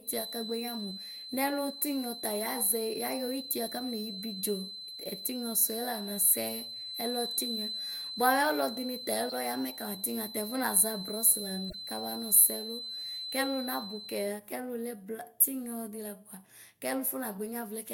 itie akagbeyamu. Ŋɛlu tinyɔ ta yaʒɛ yayo itie ba kavɔ neyi bidzo ɛtinyɔ suɛ la nasɛ ɛlɔtinyɔ. Bamɛ ɔlɔdini ta ɛlɔ yamɛka tinyɔ ɔta akɔnaʒa brɔs la kaba nɔ sɛlu, kɛlu nabukɛ la kɛlu lɛ bla tinyɔ ɔ di la koa, kɛlu fɔnagbenya vlɛkɛ